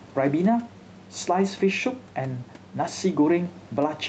ribena sliced fish soup and Nasi Goreng Belacan